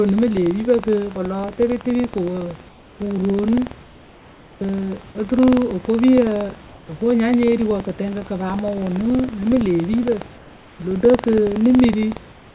nɨ mǝ lë epipǝ kɨ pɨ lɔ tɩpɩtɩpɩ ko wǝǝ, kɨ pɨ roonɨ Kǝ oturu okopiyǝ ǝ vo nya nye ri kɨtɛŋkǝ kɨ paa mɨ wʊ nɨ ŋnɨ mɨ lë epipǝ. Wǝ lo ɖo kɨ nɨ mɨ ri.